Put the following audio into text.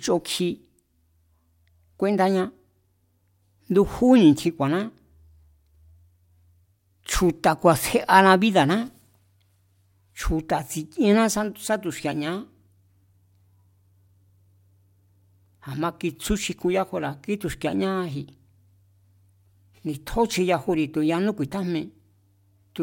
chokji kúéndáñá ndujújín ni̱tjin ku̱a̱nná, chju̱ta̱ ku̱a̱tsjeana bída̱ná, chju̱ta̱ tsi̱kienna sá tu̱xki̱e̱a̱ ña̱án. A̱ma kitsú xi jkun yajura̱ kí tu̱xki̱e̱a̱ ñáíji, ni̱tjóche yajuri̱ tu̱ ñanú ku̱i̱tjájme, tu̱